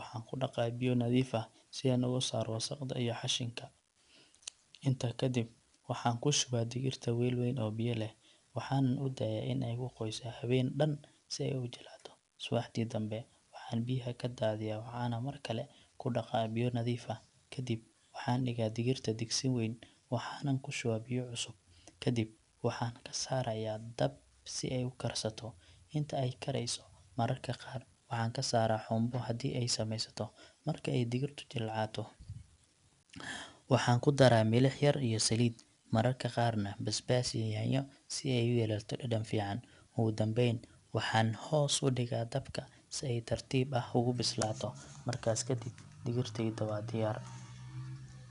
waxaan ku dhaqaa biyo nadiif ah si aan uga saaro wasakhda iyo xashinka. Intaa kadib, waxaan ku shubaa digirta weel wayn oo biyo leh, waxaanan u daayaa in ay ku qoyso habeen dhan si ay u jilcado. Subaxdii dambe, waxaan biyaha ka daadiyaa, waxaanan mar kale ku dhaqaa biyo nadiif ah. Kadib, waxaan dhigaa digirta digsi wayn, waxaanan ku shubaa biyo cusub, kadib waxaan saaraya dab si ay u karsato. Inta ay karayso, mararka qaar waxaan ka saaraa xumbo haddii ay samaysato. Marka ay digirtu jilcato, waxaan ku daraa milix yar iyo saliid, mararka qaarna basbaas iyo yaanyo si ay u yeelato dhadhan fiican. Ugu dambayn, waxaan hoos u dhigaa dabka si ay tartiib ah ugu bislaato. Markaas ka dib, digirteyda waa diyaar.